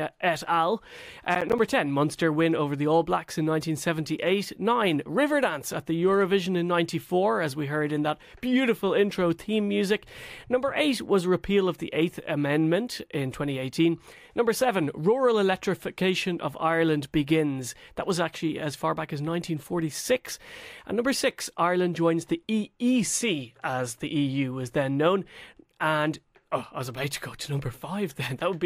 uh, et al. Uh, number 10, Munster win over the All Blacks in 1978. 9, Riverdance at the Eurovision in 94 as we heard in that beautiful intro theme music. Number eight was repeal of the Eighth Amendment in 2018. Number seven, rural electrification of Ireland begins. That was actually as far back as 1946. And number six, Ireland joins the EEC, as the EU was then known. And oh, I was about to go to number five then. That would be